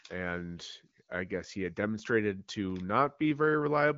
and I guess he had demonstrated to not be very reliable.